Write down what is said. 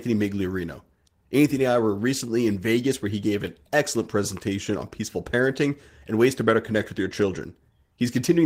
Migliorino. Anthony and I were recently in Vegas where he gave an excellent presentation on peaceful parenting and ways to better connect with your children. He's continuing